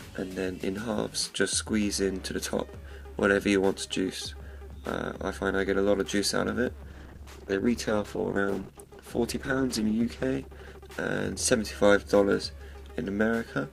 and then in halves just squeeze into the top whatever you want to juice. Uh, I find I get a lot of juice out of it. They retail for around £40 in the UK and $75 in America.